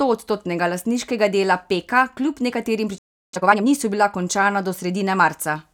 stoodstotnega lastniškega dela Peka kljub nekaterim pričakovanjem niso bila končana do sredine marca.